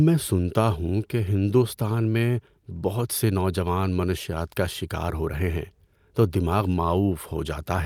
میں سنتا ہوں کہ ہندوستان میں بہت سے نوجوان منشیات کا شکار ہو رہے ہیں تو دماغ ماؤف ہو جاتا